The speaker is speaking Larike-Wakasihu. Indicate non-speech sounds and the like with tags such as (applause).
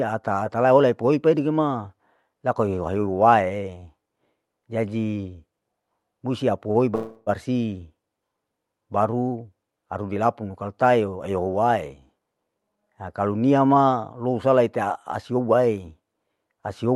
ata ata lae owei puwei peidike ma (unintelligible) waee, jadi musti apuoi barsi baru harus dilapung kalu tae ewo ewae, na kalau nia ma lou sala ate aasio wae, asio